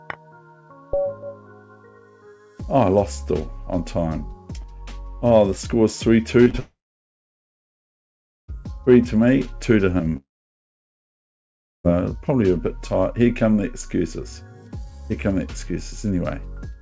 Oh, I lost still on time. Oh, the score's 3-2 3 to me, 2 to him. player, probably a bit tight. Here come the excuses. Here come the excuses anyway.